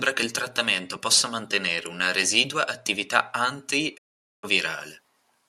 che il trattamento possa mantenere una residua attività anti-retrovirale.